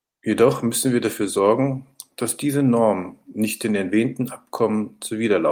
Jedoch müssen wir dafür sorgen, dass diese Normen nicht den erwähnten Abkommen zuwiderlaufen.